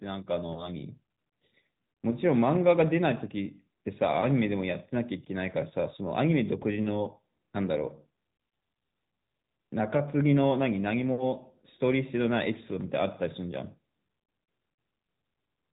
てなんかあの、何もちろん漫画が出ない時ってさ、アニメでもやってなきゃいけないからさ、そのアニメ独自の、なんだろう、中継ぎの何、何もストーリー性のないエピソードみたいなのあったりするじゃん。